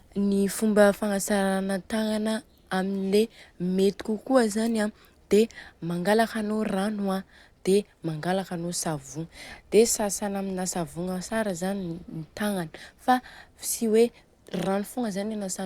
Ny fomba fagnatsara tagnana amle mety kokoa zany an dia mangalaka anô rano an dia mangalaka anô savogna, dia sasana amina savogna tsara zany i tagnana fa tsy hoe rano fogna zany anasanô